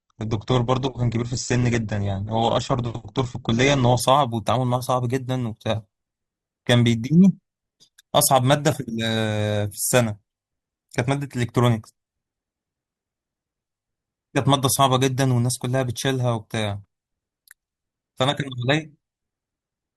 الدكتور برضو كان كبير في السن جدا يعني هو اشهر دكتور في الكليه ان هو صعب والتعامل معاه صعب جدا وبتاع كان بيديني اصعب ماده في ال- في السنه كانت ماده الكترونيكس كانت ماده صعبه جدا والناس كلها بتشيلها وبتاع فانا كان عليا